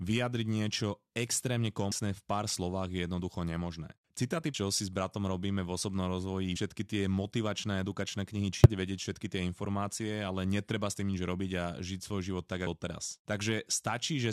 vyjadriť niečo extrémne komplexné v pár slovách je jednoducho nemožné. Citáty čoho si s bratom robíme v osobnom rozvoji všetky tie motivačné, edukačné knihy čítať, vedieť všetky tie informácie, ale netreba s tým nič robiť a žiť svoj život tak doteraz. Takže stačí, že